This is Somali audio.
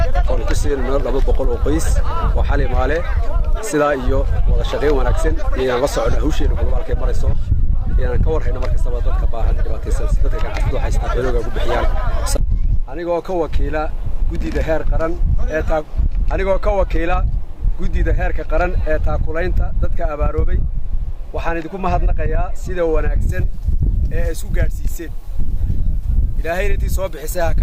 oona ku siiyeen meel laba boqol oo qoys oo xali maale sidaa iyo wada shaqeyn wanaagsan inaan la socono hawsheena gobolkay marayso inaan ka war hayno markastaba dadka baahan dhibaataysan si dadka ganacsatada haystaa xoolooga ku bixiyaan anigoo ka wakiila guddida heer qaran ee taa anigoo ka wakiila guddida heerka qaran ee taakulaynta dadka abaaroobay waxaan idinku mahadnaqayaa sida wanaagsan ee isu gaadhsiiseen ilaahayna intii soo bixisay ha ka